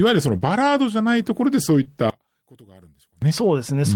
わゆるそのバラードじゃないところでそういったことがあるんでしょうかね。そうですね、うん、そ